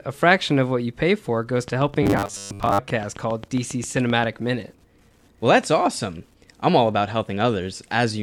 a fraction of what you pay for goes to helping out some podcast called DC Cinematic Minute. Well, that's awesome. I'm all about helping others, as you